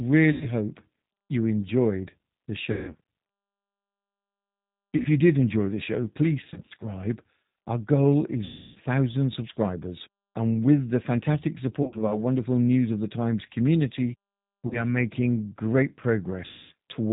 really hope you enjoyed the show. If you did enjoy the show, please subscribe. Our goal is 1,000 subscribers, and with the fantastic support of our wonderful News of the Times community, making great progress